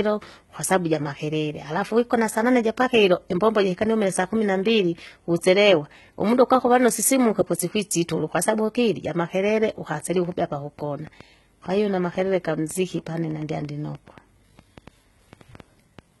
kwasabu jamakelele. Halafu wigona sanane japakilo? imbombo jikanumile sakumi nambili, uselewa, umuda kwakuva nusisimuka pusikwisa itulo kwasababu ukili jamakelele, ukasilie ukupya pakugona, kwahiyo namakelele gamziki pane nandya ndinikwa.